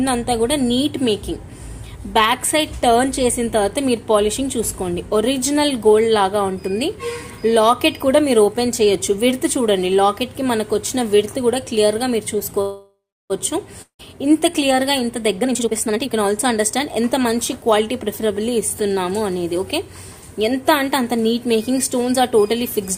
అంతా కూడా neat making back side turn చేసిన తర్వాత మీరు పాలిషింగ్ చూసుకోండి ఒరిజినల్ గోల్డ్ లాగా ఉంటుంది లాకెట్ కూడా మీరు ఓపెన్ చేయొచ్చు విడత చూడండి లాకెట్కి మనకు వచ్చిన విడత కూడా క్లియర్గా మీరు చూసుకోవచ్చు ఇంత క్లియర్గా ఇంత దగ్గర నుంచి చూపిస్తున్నానంటే యూ కెన్ ఆల్సో అండర్స్టాండ్ ఎంత మంచి క్వాలిటీ ప్రిఫరబుల్లీ ఇస్తున్నాము అనేది ఓకే ఎంత అంటే అంత నీట్ మేకింగ్ స్టోన్స్ ఆ టోటలీ ఫిక్స్డ్